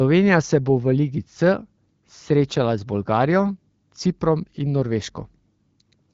Slovenija se bo v ligi C srečala z Bolgarijo, Ciprom in Norveško.